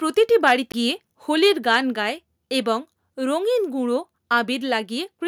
প্রতিটি বাড়িতে গিয়ে হোলির গান গায় এবং রঙিন গুঁড়ো আবির লাগিয়ে